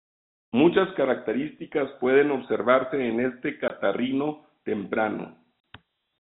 Muchas características pueden observarse en este catarrino temprano.